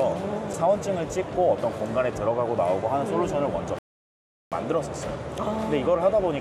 사원증을 찍고 어떤 공간에 들어가고 나오고 하는 솔루션을 먼저 만들었었어요. 아. 근데 이걸 하다